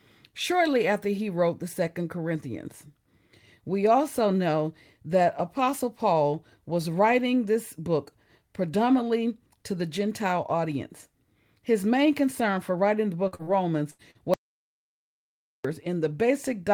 shortly after he wrote the Second Corinthians. We also know that Apostle Paul was writing this book predominantly to the Gentile audience. His main concern for writing the book of Romans was in the basic